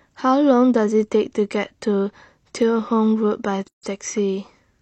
How Long Does IT Take to get to Teo Hong Road By Taxi